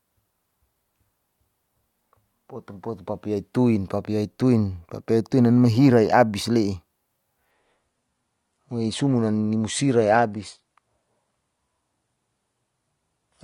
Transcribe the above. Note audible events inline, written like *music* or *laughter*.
*noise* poton poton papi aituin, papi aituin namhira abis le'i mo isumu nan nimusirai abis